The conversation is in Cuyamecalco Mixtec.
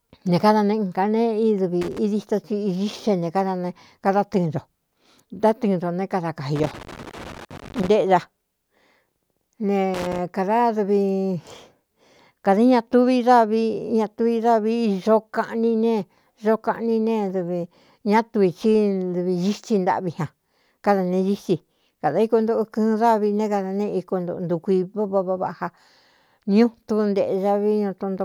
Ne káda ne ɨ ga nee ídɨvi idito tsi igixe ne káda kadá tɨɨn nto ntátɨɨ ntō né kada kaji o ntéꞌda ne kādadvi kāda ña tuvi dávi ña tu i dávi ixo kaꞌni nee zo kaꞌni nee dɨvi ñátu ī chí dɨvi ñítsí ntáꞌví ñan káda ne gísi kādā íkuntuu kɨɨn dávi ne kada nēé ikú ntoꞌntukuiváꞌ váꞌ váꞌ váꞌaa ñu tu nteꞌya vi ñu tun